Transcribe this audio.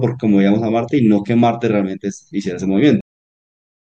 por como veíamos a Marte y no que Marte realmente es- hiciera ese movimiento.